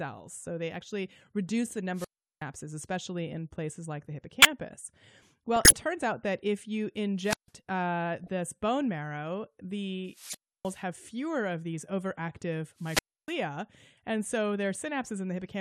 cells. So they actually reduce the number synapses, especially in places like the hippocampus. Well, it turns out that if you inject uh, this bone marrow, the fewer of these overactive microglia. And so their synapses in the hippocampus